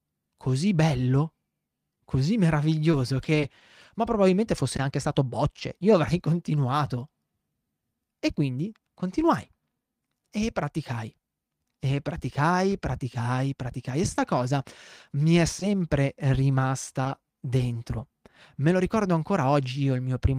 così bello, così meraviglioso che ma probabilmente fosse anche stato bocce, io avrei continuato. E quindi continuai e praticai. E praticai, praticai, praticai. E sta cosa mi è sempre rimasta dentro. Me lo ricordo ancora oggi io il mio primo